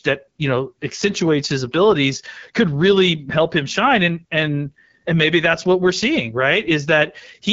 that you know accentuates his abilities could really help him shine, and and and maybe that's what we're seeing. Right? Is that